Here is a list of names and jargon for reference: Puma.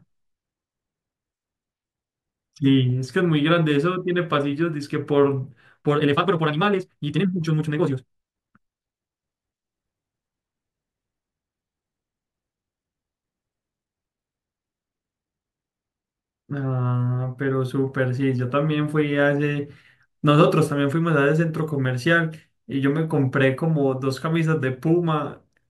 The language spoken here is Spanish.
Sí, es que es muy grande. Eso tiene pasillos, dizque por, por elefa- bueno, por animales y tiene muchos, muchos negocios. Ah, pero súper, sí. Yo también fui a ese, nosotros también fuimos a ese centro comercial y yo me compré como dos camisas de Puma